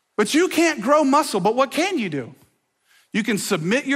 But you can't grow muscle. But what can you do? You can submit